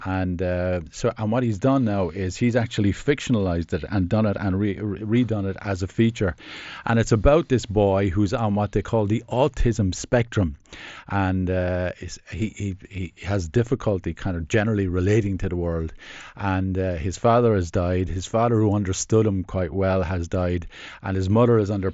and uh, so and what he's done now is he's actually fictionalized it and done it and re- redone it as a feature, and it's about this boy who's on what they call the autism spectrum, and uh, he, he he has difficulty kind of generally relating to the world, and uh, his father has died. His father, who understood him quite well, has died, and his mother is under